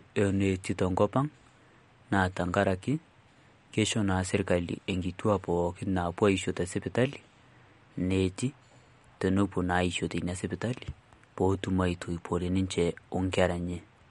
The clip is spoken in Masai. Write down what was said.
e netii to nkopang, naa tang'araki keishoo naa sirikali enkituak naipoo aishoo te sipitali neeti tenopoo naa ishoo tenia sipitali pootum aituipore ninchee o nkerra enye.